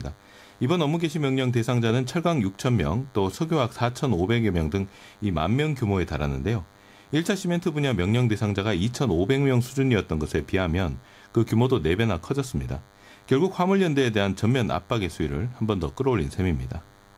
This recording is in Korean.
이번 업무 개시 명령 대상자는 철강 6,000명, 또 석유화학 4,500여 명 등 이 만 명 규모에 달하는데요. 1차 시멘트 분야 명령 대상자가 2,500명 수준이었던 것에 비하면 그 규모도 4배나 커졌습니다. 결국 화물연대에 대한 전면 압박의 수위를 한 번 더 끌어올린 셈입니다.